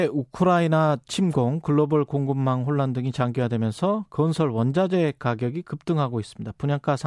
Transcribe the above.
우크라이나 침공, 글로벌 공급망 혼란 등이 장기화되면서 건설 원자재 가격이 급등하고 있습니다. 분양가